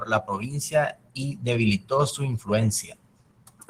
la provincia y debilitó su influencia.